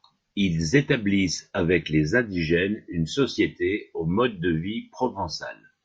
Ils établissent avec les indigènes une société au mode de vie provençal.